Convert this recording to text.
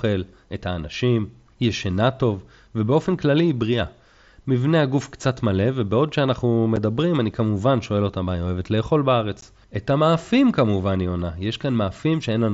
את האנשים, היא ישנה טוב, ובאופן כללי היא בריאה. מבנה הגוף קצת מלא, ובעוד שאנחנו מדברים, אני כמובן שואל אותה מה היא אוהבת לאכול בארץ. את המאפים כמובן היא עונה, יש כאן מאפים שאין לנו